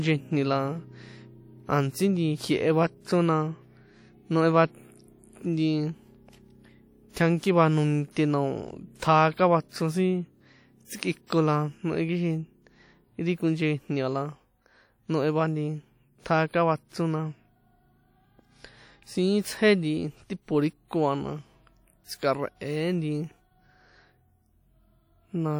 konche jni̱ la a̱ntsi nti jie̱he va chrona, nohe va nti tjianki va nonte na o̱ tjaka va chro sin tsikꞌikon la nohe kixin ri konchejni a la nohen va nti tjaka va chrona, siín tsje tipo ri kon a, na tsikarꞌe e nti na.